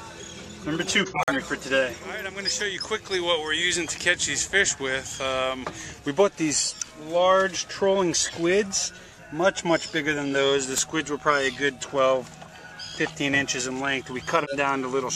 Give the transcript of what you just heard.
Number two for today. All right, I'm going to show you quickly what we're using to catch these fish with. Um, we bought these large trolling squids, much, much bigger than those. The squids were probably a good 12, 15 inches in length. We cut them down to little